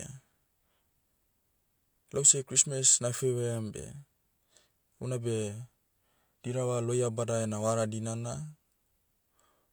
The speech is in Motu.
Lause christmas na feivaiam beh, unabe, dirava lohiabada ena vara dinana,